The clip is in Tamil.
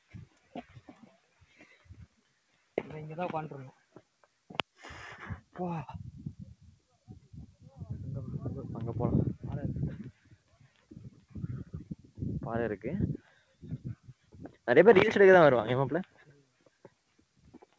நிறைய பேர் ரீல்ஸ் எடுக்க தான் வருவாங்க என் மாப்பிள்ள